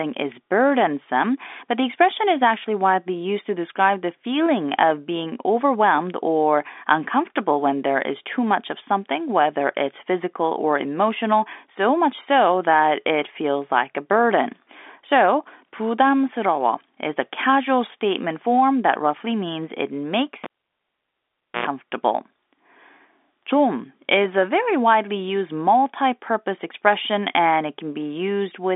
is burdensome, but the expression is actually widely used to describe the feeling of being overwhelmed or uncomfortable when there is too much of something, whether it's physical or emotional, so much so that it feels like a burden. So, 부담스러워 is the casual statement form that roughly means it makes uncomfortable. 좀 is a very widely used multi-purpose expression and it can be used with